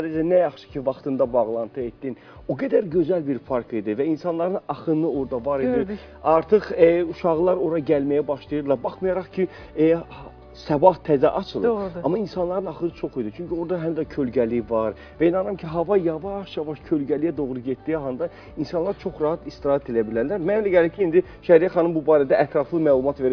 Xədicə nə yaxşı ki, vaxtında bağlantı etdin. O qədər gözəl bir park idi və insanların axını orada var idi. Gördük. Artıq e, uşaqlar ora gəlməyə başlayırlar. Baxmayaraq ki, e, səbah təzə açılır. Doğrudur. Amma insanların axırı çox idi. Çünki orada həm də kölgəlik var. Və inanıram ki, hava yavaş-yavaş kölgəliyə doğru getdiyi anda insanlar çox rahat istirahət edə bilərlər. Mənə elə gəlir ki, indi Şəhriyə xanım bu barədə ətraflı məlumat